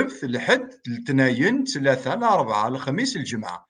Sebt, lḥed, letniyen, ttlata, larbɛa, lexmis, lǧemɛa.